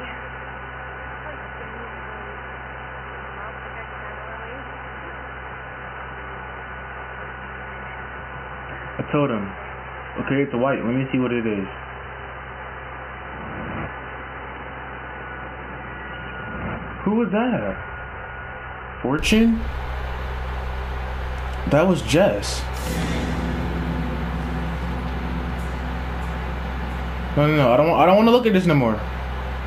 I told him. Okay, it's white. Let me see what it is. Who was that? Fortune? That was Jess. No, no, no. I don't. I don't want to look at this no more.